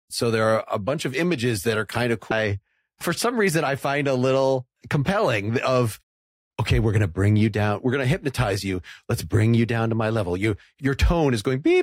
So there are a bunch of images that are kind of sci-fi, for some reason, I find a little compelling of, okay, we're going to bring you down. We're going to hypnotize you. Let's bring you down to my level. You, your tone is going beep,